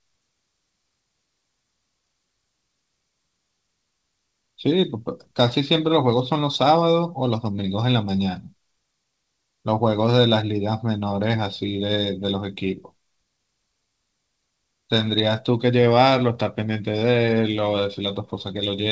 Sí, p- p- casi siempre los juegos son los sábados o los domingos en la mañana. los juegos de las ligas menores así de, de los equipos. Tendrías tú que llevarlo, estar pendiente de él, o decirle a tu esposa que lo